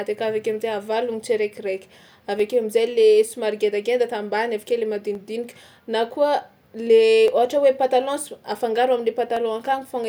aka avy ake amin-jay avalogno tsiraikiraiky, avy ake am'zay le somary gedageda ata ambany avy ake le madinidinika, na koa le ôhatra hoe le patalon so- afangaro am'le patalon akagny foagna